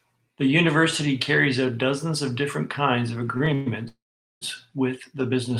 The university carries out dozens of different kinds of agreements with the business